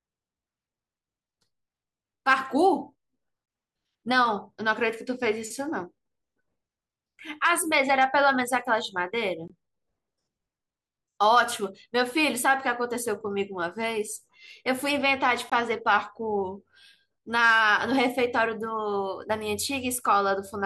Parkour? Não, eu não acredito que tu fez isso não. As mesas eram pelo menos aquelas de madeira? Ótimo. Meu filho, sabe o que aconteceu comigo uma vez? Eu fui inventar de fazer parkour na, no refeitório do, da minha antiga escola do